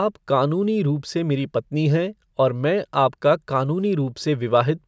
आप कानूनी रूप से मेरी पत्नी हैं और मैं आपका कानूनी रूप से विवाहित